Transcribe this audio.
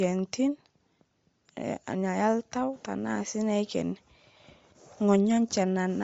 imoyaritin eeh enaa noltau tenaa sii neiken ing'onyo enche